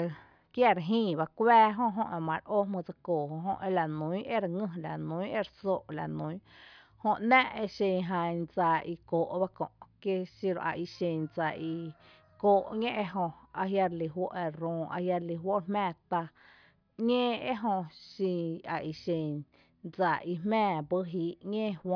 kiä re jïï bá kuⱥá jö emare ó jmýy dse kóo jö jó ela nún ere ngý, la nún ere sóo’ la nún, jö ‘nⱥ’ e xen jan dsa i kóo’ bá kö’ kie xiru a ixen dsa i kóo’ ‘ñ’ee ejö a jia’ relí juó’ ere röó, ajiarelí juó’ re jmⱥⱥ tá ‘ñée ejö xi a i xen dsa i jmⱥⱥ bý jíi’ ‘ñée föó